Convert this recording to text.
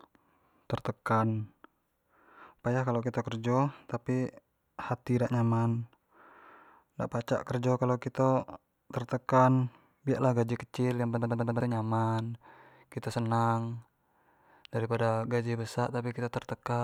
tertekan payah kalo kito kerjo tapi hati dak nyaman, dak pacak kerjo kalo kito tertekan biak lah gaji kecil yang nyaman, kito senang dari pado gaji besak kito tertekan.